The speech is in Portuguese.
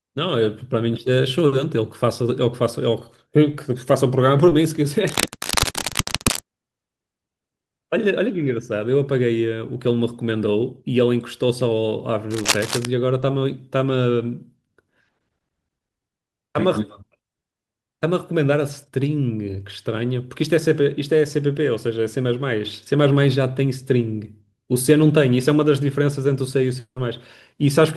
Não, é- para mim isto é excelente. Ele que faça, ele que faça, ele que que faça o programa por mim, se quiser. Olha, olha que engraçado. Eu apaguei eh, o que ele me recomendou e ele encostou só ao- às bibliotecas e agora está-me está-me a- está-me a Está-me a recomendar a string, que estranho. Porque isto é, C P, isto é C P P, ou seja, é C++. C++ já tem string. O C não tem. Isso é uma das diferenças entre o C e o C++. E sabes porque